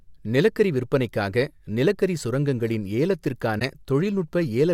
நிலக்கரி விற்பனைக்காக நிலக்கரி சுரங்கங்களின்ஏலத்திற்கான தொழில்நுட்ப ஏல